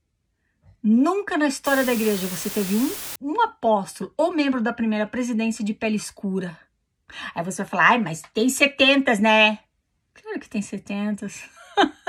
nunca na história da igreja você teve um, um apóstolo ou membro da primeira presidência de pele escura. Aí você vai falar, ai, mas tem 70, né? Claro que tem 70.